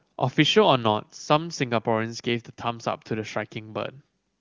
official or not some Singaporeans gave the thumbs up to the striking bird